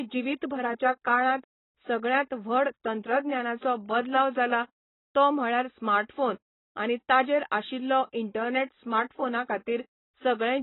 जिवित भराच्या काळांत सगळ्यांत व्हड तंत्रज्ञानाचो बदलाव जाला तो म्हळ्यार स्मार्टफोन आनी ताजेर आशिल्लो इर्ण्टनॅट स्माटफोना खातीर सगळें